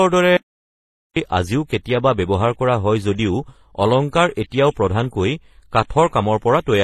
দৰে আজিও কেতিয়াবা ব্যৱহাৰ কৰা হয় যদিও অলংকাৰ এতিয়াও প্ৰধানকৈ কাঠৰ কামৰ পৰা